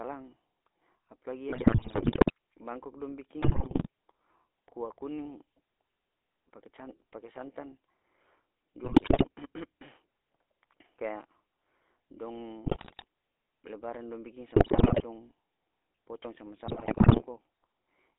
talang apa lagi ayam bangkok dong biking kuah kuning pake santan dulu tong kaya dong lebaran dong bikin sama-sama dong potong sama-sama ayam bangkok